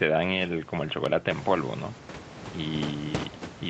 dan el, como el chocolate en polvo, ¿no? Y, y